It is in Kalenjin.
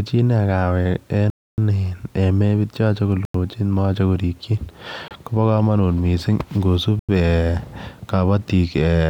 kawek moyachei korikchin. Bo komonut mising ngosub kabotik